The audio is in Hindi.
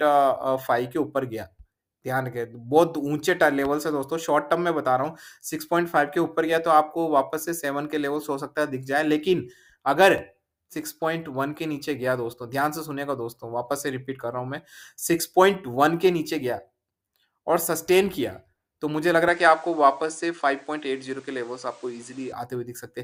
फाइव के ऊपर गया ध्यान रखें बहुत ऊंचे लेवल से दोस्तों शॉर्ट टर्म में बता रहा हूँ सिक्स पॉइंट फाइव के ऊपर गया तो आपको वापस से सेवन के लेवल्स हो सकता है दिख जाए लेकिन अगर सिक्स पॉइंट वन के नीचे गया दोस्तों ध्यान से सुनेगा दोस्तों वापस से रिपीट कर रहा हूँ मैं सिक्स पॉइंट वन के नीचे गया और सस्टेन किया तो मुझे लग रहा है कि आपको वापस से 5.80 के लेवल्स आपको इजीली आते हुए दिख सकते हैं